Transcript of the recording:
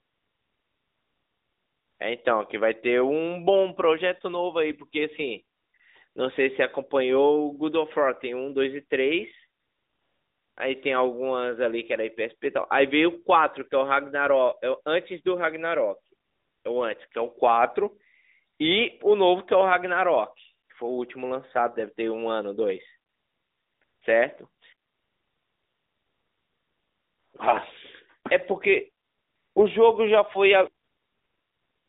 É, então, que vai ter um bom projeto novo aí, porque assim, não sei se acompanhou o God of War, tem um, dois e três. Aí tem algumas ali que era PSP e tal. Aí veio o 4 que é o Ragnarok, é o antes do Ragnarok. É o antes, que é o 4 e o novo que é o Ragnarok, que foi o último lançado, deve ter um ano, dois, certo? Nossa. É porque O jogo já foi a-